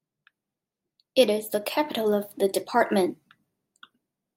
It is the capital of the department.